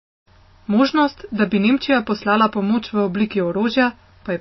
Možnost, da bi Nemčija poslala pomoč v obliki orožja, pa je